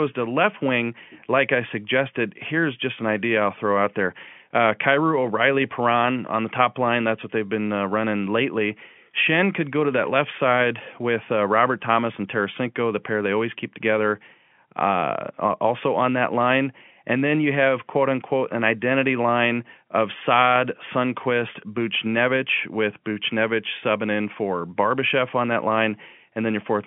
to left wing, like I suggested, here's just an idea I'll throw out there. Uh, Kyrou O'Reilly Perron on the top line, that's what they've been uh, running lately. Schenn could go to that left side with uh, Robert Thomas and Tarasenko, the pair they always keep together, uh, also on that line. And then you have, quote unquote, an identity line of Saad, Sundqvist, Buchnevich, with Buchnevich subbing in for Barbashev on that line. And then your fourth